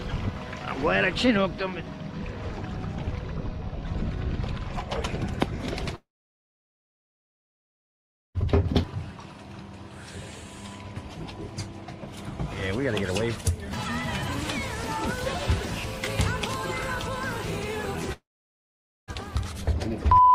I'm glad I chin hooked him. Yeah, we gotta get away. Get the